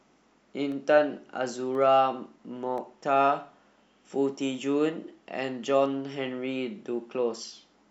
Intan Azura Mokhtar Foo Tee Jun and John Henry Duclos